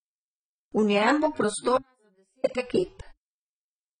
V njem bo prostora deset ekip.